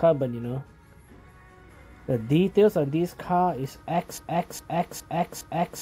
carbon, you know. The details on this car is excellent.